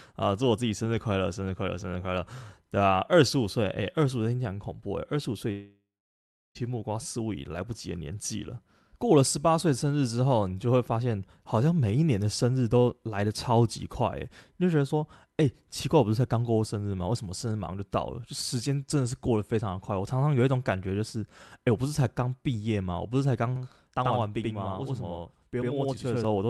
啊，祝我自己生日快乐，生日快乐，生日快乐，对吧？二十五岁，哎，二十五岁听起来很恐怖哎，二十五岁青木瓜乎已来不及的年纪了。过了十八岁生日之后，你就会发现，好像每一年的生日都来的超级快，你就觉得说。哎，奇怪，我不是才刚过生日吗？为什么生日马上就到了？就时间真的是过得非常的快。我常常有一种感觉，就是，哎，我不是才刚毕业吗？我不是才刚当完兵吗？为什么别人问我几岁的时候，我都